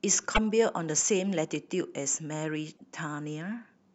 is Colombia on the same latitude as Mauritania